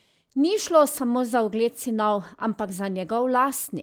Ni šlo samo za ugled sinov, ampak za njegov lastni!